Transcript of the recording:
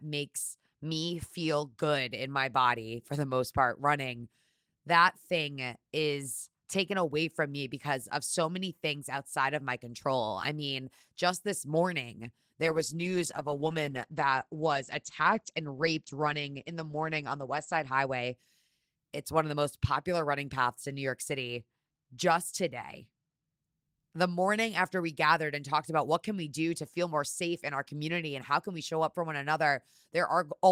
makes me feel good in my body for the most part running, that thing is taken away from me because of so many things outside of my control. I mean, just this morning, there was news of a woman that was attacked and raped running in the morning on the West Side Highway. It's one of the most popular running paths in New York City just today. The morning after we gathered and talked about what can we do to feel more safe in our community and how can we show up for one another, there are